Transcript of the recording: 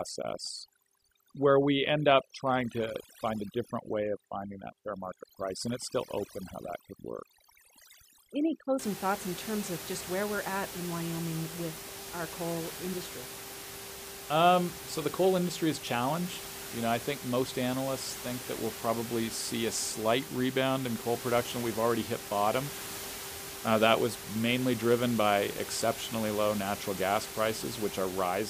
process where we end up trying to find a different way of finding that fair market price. And it's still open how that could work. Any closing thoughts in terms of just where we're at in Wyoming with our coal industry? Um, so the coal industry is challenged. You know, I think most analysts think that we'll probably see a slight rebound in coal production. We've already hit bottom. Uh, that was mainly driven by exceptionally low natural gas prices, which are rising